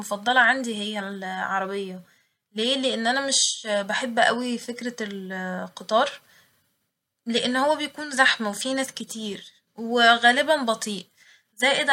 المفضلة عندي هي ال- عربية ، ليه ؟ لإن أنا مش بحب أوي فكرة ال- قطار ، لإن هو بيكون زحمة وفيه ناس كتير وغالبا بطئ ، زائد